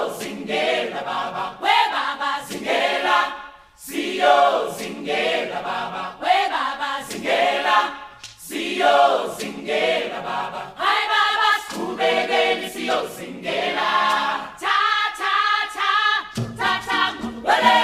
singela mama. Wey baba singela, si yo singela mama. Wey baba singela, si yo zingela baba Deus, Senhor.